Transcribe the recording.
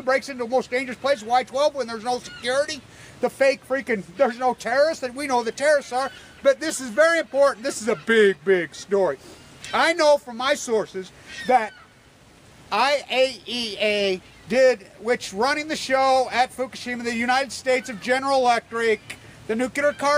breaks into the most dangerous place, Y-12, when there's no security. The fake freaking, there's no terrorists. And we know the terrorists are. But this is very important. This is a big, big story. I know from my sources that IAEA did, which running the show at Fukushima, the United States of General Electric, the nuclear